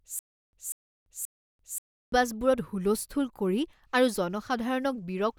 বাছবোৰত হুলস্থূল কৰি আৰু জনসাধাৰণক বিৰক্ত